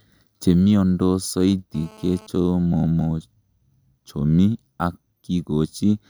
Chemiondos soiti kechomomochomi ak kikochi